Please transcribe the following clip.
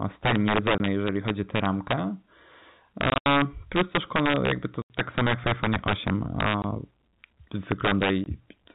stali nierdzewnej, jeżeli chodzi o tę ramkę. Plus to jakby to tak samo jak w iPhone 8 wygląda i